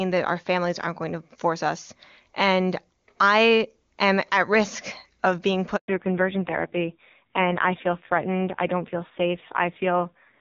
mean that our families aren't going to force us. And I am at risk of being put through conversion therapy, and I feel threatened. I don't feel safe. I feel